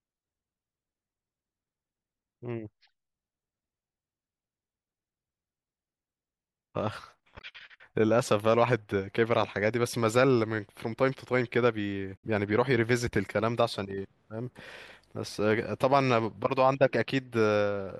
امم آه، للاسف بقى الواحد كبر على الحاجات دي بس ما زال من فروم تايم تو تايم كده بي يعني بيروح يريفيزيت الكلام ده عشان ايه بس آه، طبعا برضو عندك اكيد آه،